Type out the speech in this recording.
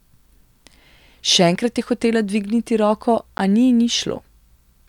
Še enkrat je hotela dvigniti roko, a ni in ni šlo.